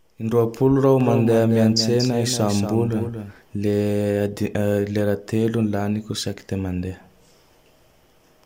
In-drôpolo raho mandeha miantsena isam-bola. Le lera telo ny laniko isak ty mandea.